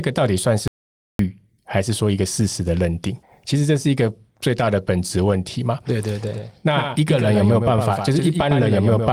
个到底算是律还是说一个事实的认定？其实这是一个。最大的本质问题嘛？对对对。那一个人有没有办法，就是一般人有没有办法